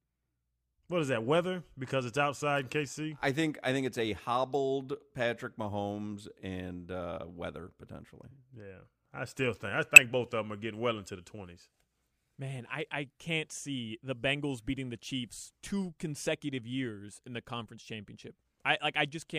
what is that weather because it's outside KC? I think I think it's a hobbled Patrick Mahomes and uh, weather potentially. Yeah, I still think I, think both of them are getting well into the twenties. Man, I, I can't see the Bengals beating the Chiefs two consecutive years in the conference championship. I like I just can't